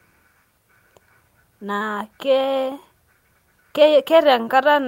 otapadanikia keeta enkata